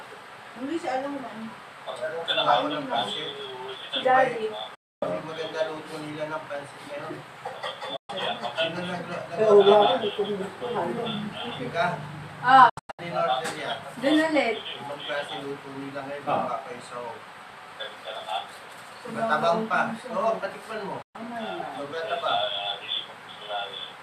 Hindi siya alam mo man. Kakawa ng pansit. Daddy. Hindi maganda luto nila ng pansit ngayon. Kaya eh, wala ko, hindi ko gusto. Ika, ah. saan in order yan? Doon ulit. Ibang klase luto nila ngayon, makakaisaw. Ah. Matabang pa. Oo, patikman mo. Ako na yun. Maganda pa.